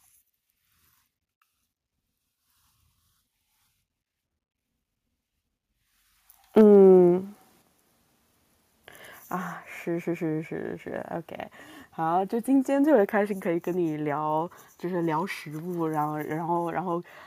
嗯，啊，是是是是是，OK，好，就今天特别开心，可以跟你聊，就是聊食物，然后然后然后